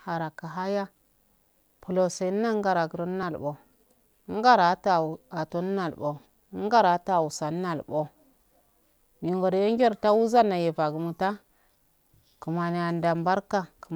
araka ahaya buluse unnagar grom nalbo ungara ata atom nal bo ungana ata usann nalbo mehungoroye nzarfta wuzana'a nahe fagumanta kuman yahdau barki